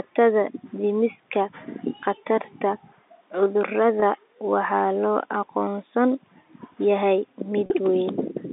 Dhibaatada dhimista khatarta cudurrada waxaa loo aqoonsan yahay mid weyn.